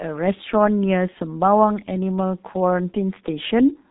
a restaurant near Sembawang Animal Quarantine Station